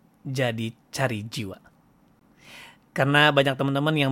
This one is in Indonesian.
jadi cari jiwa Karena banyak teman-teman yang